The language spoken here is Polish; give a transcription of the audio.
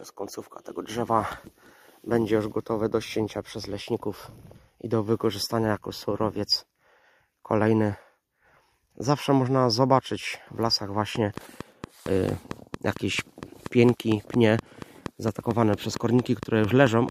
jest końcówka tego drzewa. Będzie już gotowe do ścięcia przez leśników i do wykorzystania jako surowiec kolejny Zawsze można zobaczyć w lasach właśnie y, jakieś pienki, pnie zaatakowane przez korniki, które już leżą,